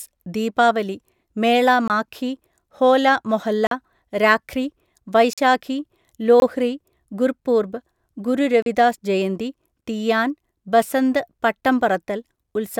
(ദീപാവലി), മേള മാഘി, ഹോല മൊഹല്ല, രാഖ്രി, വൈശാഖി, ലോഹ്രി, ഗുർപൂർബ്, ഗുരു രവിദാസ് ജയന്തി, തീയാൻ, ബസന്ത് പട്ടം പറത്തല്‍ ഉത്സവം